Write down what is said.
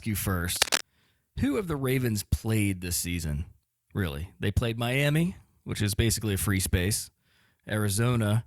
you first who have the Ravens played this season? Really? They played Miami, which is basically a free space, Arizona,